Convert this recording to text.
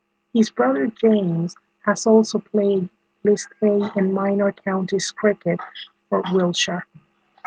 His brother, James, has also played List A and Minor Counties cricket for Wiltshire.